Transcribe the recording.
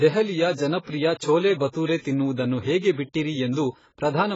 ದೆಹಲಿಯ ಜನಪ್ರಿಯ ಛೊಲೆ ಭತುರೆ ತಿನ್ನುವುದನ್ನು ಹೇಗೆ ಬಿಟ್ಟಿರಿ ಎಂದು ಪ್ರಧಾನಮಂತ್ರಿ